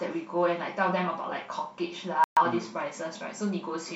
that we go and tell them about like lah all these prices right so negotiation